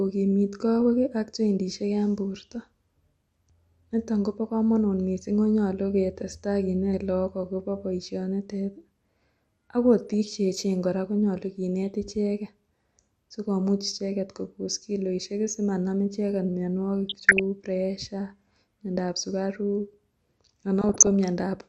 kokimit kowek ak jointishek en borto, niton kobokomonut mising ak konyolu ketesta kinet look akobo boishonitet akot biik cheechen kora konyolu kinet icheket sikomuch icheket kobos kiloishek simanam icheket mionwokik cheu pressure miondab sukaruk anan ko oot miondab